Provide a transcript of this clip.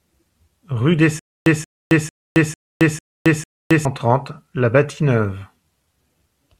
Rue des cent trente La Bâtie-Neuve